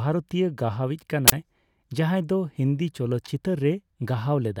ᱵᱷᱟᱨᱛᱤᱭᱚ ᱜᱟᱦᱟᱣᱤᱪ ᱠᱟᱱᱟᱭ ᱡᱟᱦᱟᱸᱭ ᱫᱚ ᱦᱤᱱᱫᱤ ᱪᱚᱞᱚᱛ ᱪᱤᱛᱟᱹᱨ ᱨᱮ ᱜᱟᱦᱟᱣ ᱞᱮᱫᱟᱭ᱾